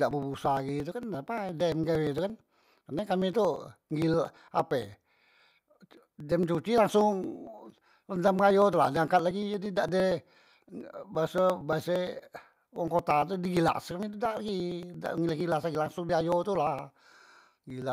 dak bebusah lagi tu kan ampai dem gawe tu kan, kerne kami tu gil ape dem cuci langsong e rendam ayo tu la di angkat lagi, jadi dak de baso base wong kota tu di gilas, kami tu dak lagi, dak gilas- gilas lagi langsong di ayo tu la gilas